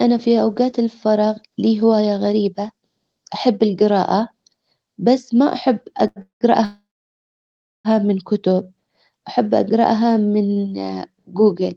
انا في اوقات الفراغ لي هواية غريبة. احب القراءة بس ما احب اقرأها من كتب احب اقرأها من جوجل.